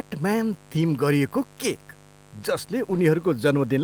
Batman theme गरिएको cake, जसले उनीहरूको जन्मदिनलाई